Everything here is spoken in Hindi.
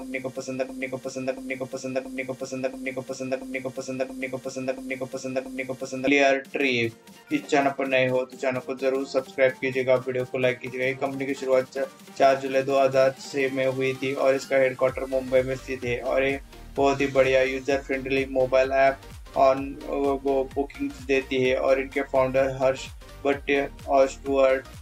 कंपनी को पसंद क्लियर ट्रिप इस चैनल पर नए हो तो चैनल को जरूर सब्सक्राइब कीजिएगा वीडियो को लाइक कीजिएगा ये कंपनी की शुरुआत चार जुलाई हज़ार से में हुई थी और इसका हेडक्वार्टर मुंबई में स्थित है और ये बहुत ही बढ़िया user friendly mobile app on वो बुकिंग देती है और इनके फाउंडर हर्ष भट्ट और स्टूअर्ट